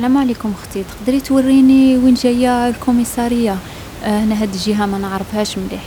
سلام عليكم، ختي. تقدري توريني وين جاية الكوميسارية. أنا هاد الجهة ما نعرفهاش مليح.